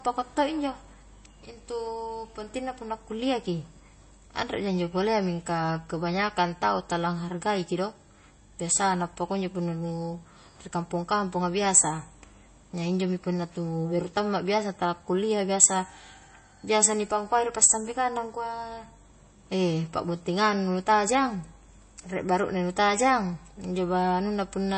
pakua to injo, intu pentingna punna kuliah ki, anreja injo pole mingka kebanyakan tau tala anghargaiki do biasana pakunjo punna ri kampong-kamponga biasa, na injomi punna tu beru tamma biasa na tala kuliah i biasa biasa ni pangkuai ri passampiakangna angkua ei pa'buntingannu nu tajang, rie baru'ne nu tajang, injo ba anunna punna